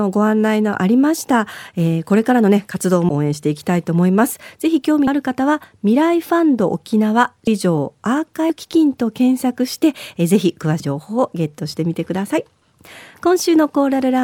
のご案内のありました、えー、これからのね活動も応援していきたいと思いますぜひ興味ある方は未来ファンド沖縄里城アーカブ基金と検索して、えー、ぜひ詳情報をゲットしてみてください今週のコーラルラ